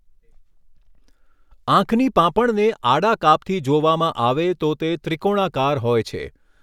આંખની પાંપણને આડા કાપથી જોવામાં આવે તો તે ત્રિકોણાકાર હોય છે